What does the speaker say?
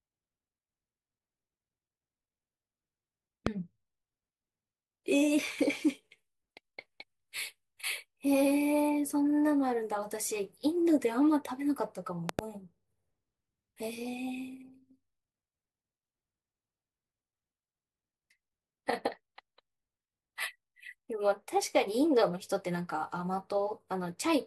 うん。えー、えー、そんなのあるんだ。私、インドであんま食べなかったかも。うん。えーでも確かにインドの人ってなんか甘党、あの、チャイ